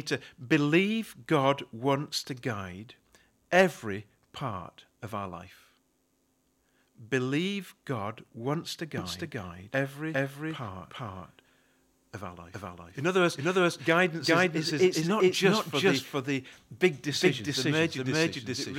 to believe God wants to guide every part of our life. Believe God wants to guide every part of our life. In other words, guidance is, is it's not just for the, big decisions, the major decisions. It